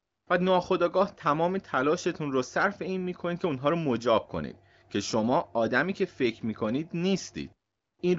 و ناخداگاه تمام تلاشتون رو صرف این میکنید که اونها رو مجاب کنید که شما آدمی که فکر میکنید نیستید این